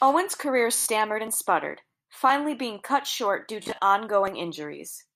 Owen's career stammered and sputtered, finally being cut short due to ongoing injuries.